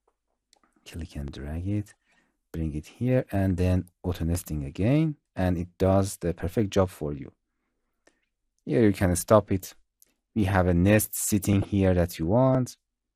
click and drag it bring it here and then auto nesting again and it does the perfect job for you here you can stop it we have a nest sitting here that you want